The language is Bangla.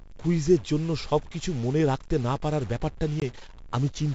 কুইজের জন্য সবকিছু মনে রাখতে না পারার ব্যাপারটা নিয়ে আমি